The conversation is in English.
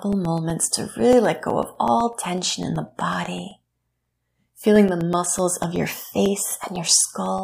moments to really let go of all tension in the body, feeling the muscles of your face and your skull